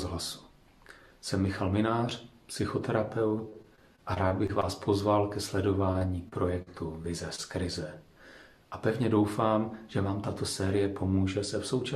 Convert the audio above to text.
rozhlasu. Jsem Michal Minář, psychoterapeut a rád bych vás pozval ke sledování projektu Vize z krize. A pevně doufám, že vám tato série pomůže se v